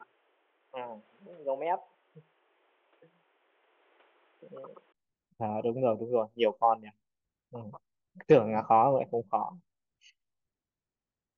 à, giống ép ừ. à, đúng rồi đúng rồi nhiều con nhỉ ừ. tưởng là khó vậy không khó